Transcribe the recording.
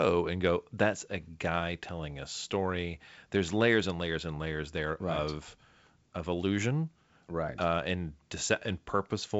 show and go, "That's a guy telling a story." There's layers and layers and layers there right. of of illusion, right, uh, and dece- and purposeful